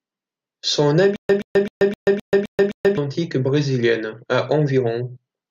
Son atlantique brésilienne à environ,